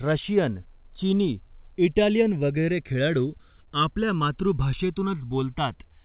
Russian, चिनी, Italian वगैरे खेळाडू आपल्या मातृभाषेतूनच बोलतात